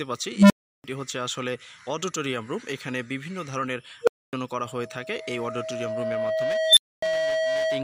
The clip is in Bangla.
পাচ্ছি হচ্ছে আসলে অডিটোরিয়াম রুম এখানে বিভিন্ন ধরনের আয়োজনও করা হয়ে থাকে এই অডিটোরিয়াম রুমের মাধ্যমে বিভিন্ন মিটিং